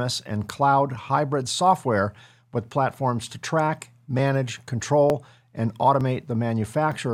and cloud hybrid software with platforms to track, manage, control, and automate the manufacture